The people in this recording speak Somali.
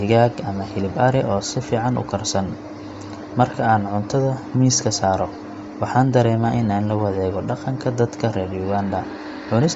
digaag ama hilib ari oo si fiican u karsan. Marka aan cuntada miiska saaro, waxaan dareemaa in aan la wadaagayo dhaqanka dadka reer Uganda. Cunista